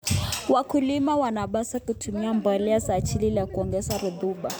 Wakulima wanapaswa kutumia mbolea za asili ili kuongeza rutuba.